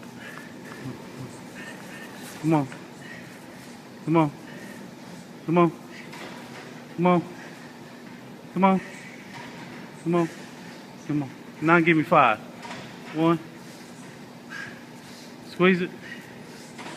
Come on. Come on. Come on. Come on. Come on. Come on. Come on. Now give me five. One. Squeeze it.